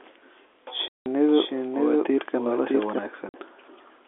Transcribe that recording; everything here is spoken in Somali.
Shinnidu waa tiirka nolosha wanaagsan.